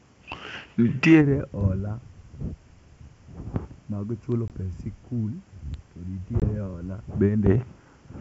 Nitiere hola mag chulo pes sikul to nitiere hola bende